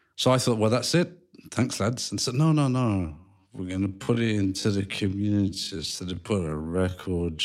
So I thought, well, that's it. Thanks, lads. And said, no, no, no. We're going to put it into the community. So they put a record